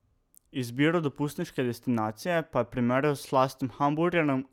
Izbiro dopustniške destinacije pa je primerjal s slastnim hamburgerjem,